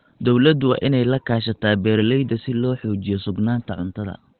Dawladdu waa inay la kaashataa beeralayda si loo xoojiyo sugnaanta cuntada.